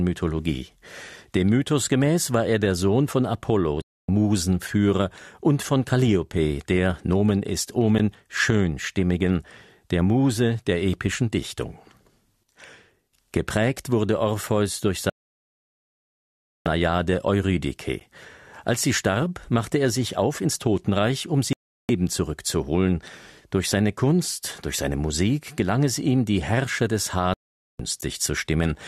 Mythologie. Dem Mythos gemäß war er der Sohn von Apollo, Musenführer, und von Calliope, der Nomen ist Omen, Schönstimmigen, der Muse der epischen Dichtung. Geprägt wurde Orpheus durch seine Najade Eurydike. Als sie starb, machte er sich auf ins Totenreich, um sie Leben zurückzuholen. Durch seine Kunst, durch seine Musik gelang es ihm, die Herrscher des Hades günstig zu stimmen.